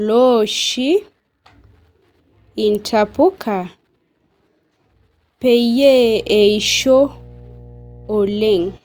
looshi intapuka peyie eisho oleng